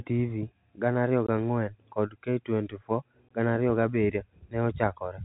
TV(2004) kod K24(2007) ne ochakore.